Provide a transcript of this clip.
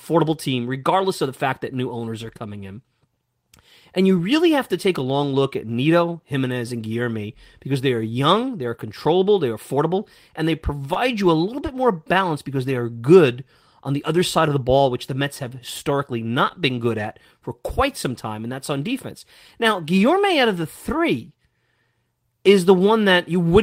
affordable team, regardless of the fact that new owners are coming in. And you really have to take a long look at Nido, Gimenez, and Guillorme because they are young, they are controllable, they are affordable, and they provide you a little bit more balance because they are good on the other side of the ball, which the Mets have historically not been good at for quite some time, and that's on defense. Now, Guillorme out of the three is the one that you would